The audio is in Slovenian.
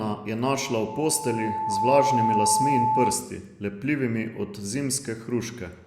je našla v postelji, z vlažnimi lasmi in prsti, lepljivimi od zimske hruške.